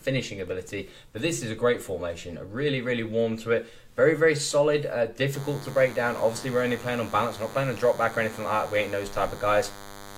finishing ability. But this is a great formation. Really, really warm to it. Very, very solid. Uh, difficult to break down. Obviously, we're only playing on balance. We're not playing on drop back or anything like that. We ain't those type of guys.